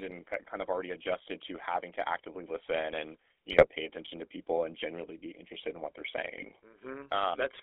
and kind of already adjusted to having to actively listen and you know pay attention to people and generally be interested in what they're saying. Mm-hmm. Um, that's